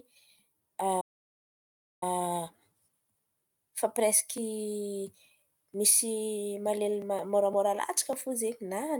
fa presky misy malen̈y môramôra latsaka fo zen̈y; na